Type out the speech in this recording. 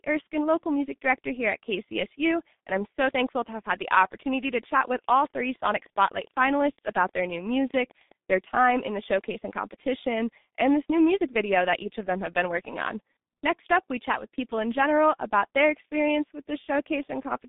Erskine, local music director here at KCSU, and I'm so thankful to have had the opportunity to chat with all three Sonic Spotlight finalists about their new music, their time in the showcase and competition, and this new music video that each of them have been working on. Next up, we chat with people in general about their experience with the showcase and